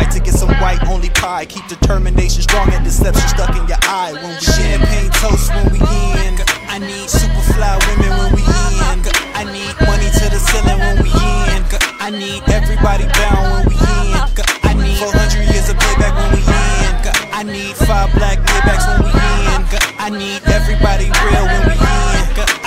to get some white only pie. Keep determination strong and stuck in your eye when we champagne toast when we in. I need super fly women when we in. I need money to the ceiling when we in. I need everybody bound when we in. I need 400 years of payback when we in. I need five black paybacks when we in. I need everybody real when we in.